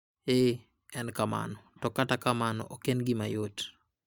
Ee, en kamano, to kata kamano ok en gima yot.